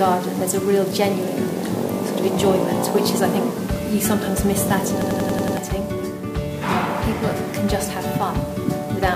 garden. There's a real genuine sort of enjoyment, which is I think you sometimes miss that in setting. People can just have fun without